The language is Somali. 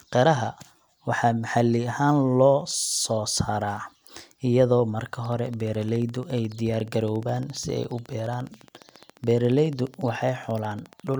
Qiraha waxaa maxalli ahaan loo sooraa iyadoo marka hore beeraleydu ay diyaar garoobaan si ay u beeraan. Beeraleydu waxay xulaan dhul